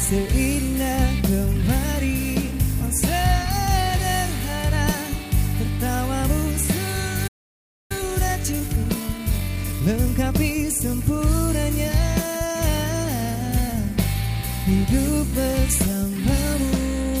seindah kemarin Oh sederhana Tertawamu sudah cukup Lengkapi sempurnanya Hidup bersamamu